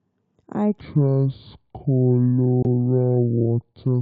I trust Colora Water